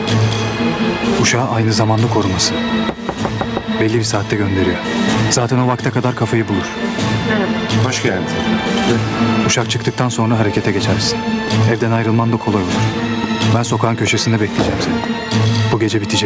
Uşağı aynı zamanda koruması. Belli bir saatte gönderiyor. Zaten o vakte kadar kafayı bulur. Hoş geldin. Uşak çıktıktan sonra harekete geçersin. Evden ayrılman da kolay olur. Ben sokağın köşesinde bekleyeceğim seni. Bu gece bitecek